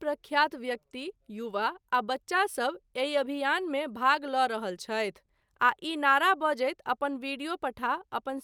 प्रख्यात व्यक्ति, युवा आ बच्चा सब एहि अभियानमे भाग लऽ रहल छथि आ ई नारा बजैत अपन वीडियो पठा अपन